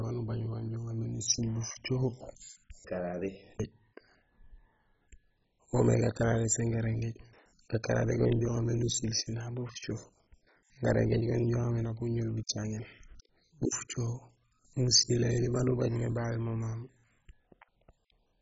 waan ubaaj mé wanja uŋamé nusiil bu fucoho; woomé gakarari sén garingééj. Gakarari gon inja uŋa mé nusiil sinaaŋ bu fucoho, garingééj gon inja uŋamé nak uŋul bacaŋéén bu fucoho. Musilay oli maan ubaaj mé babé mo mamu.